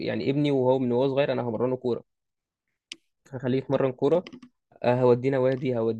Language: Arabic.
يعني ابني وهو من وهو صغير انا همرنه كوره هخليه يتمرن كوره آه، هوديه نوادي